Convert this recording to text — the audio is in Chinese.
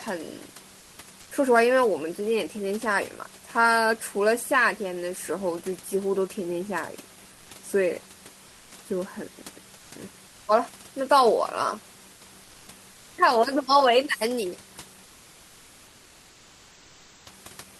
很，说实话，因为我们最近也天天下雨嘛，它除了夏天的时候就几乎都天天下雨，所以就很，嗯，好了，那到我了，看我怎么为难你。